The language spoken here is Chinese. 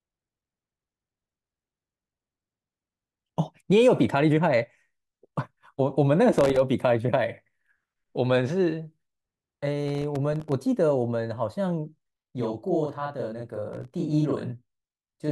哦，你也有比卡利去派？欸，我我们那个时候也有比卡利去派。欸，我们是，哎，我们我记得我们好像有过他的那个第一轮，就是